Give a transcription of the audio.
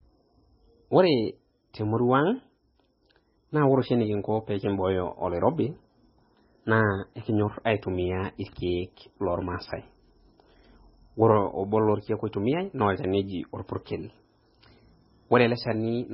Ore temurua aang' naa ore oshi enikingo pee kimbooyo oloirobi naa ekiny'orr aitumia irkeek lormaasae, ore obo lorrkeek oitumiyai naa olchani oji orpurrkel, ore eleshani